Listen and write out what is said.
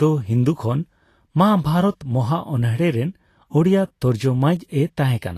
ᱫᱚ ᱦᱤᱱᱫᱩ ᱠᱷᱚᱱ ᱢᱚᱦᱟᱵᱷᱟᱨᱚᱛ ᱢᱚᱦᱟ ᱚᱱᱚᱬᱦᱮ ᱨᱮᱱ ᱳᱲᱤᱭᱟ ᱛᱚᱨᱡᱚᱢᱟᱭᱤᱡ ᱮ ᱛᱟᱦᱮᱸ ᱠᱟᱱᱟ